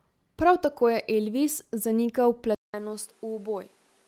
Prav tako je Elvis zanikal vpletenost v uboj.